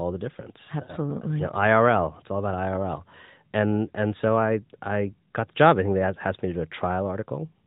all the difference. Uh, Absolutely. Uh, you know, IRL. It's all about IRL and and so I I got the job. I think they asked me to do a trial article.